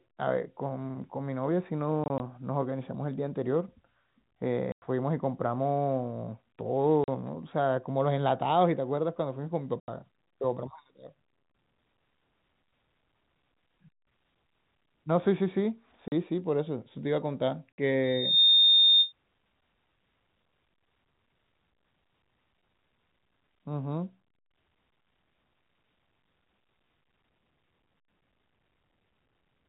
a ver, con, con mi novia sí nos, nos organizamos el día anterior eh, fuimos y compramos todo, ¿no? O sea, como los enlatados, ¿y te acuerdas cuando fuimos con mi papá? Que compramos enlatados. No, sí, sí, sí, sí, sí, por eso, eso te iba a contar, que, ujú,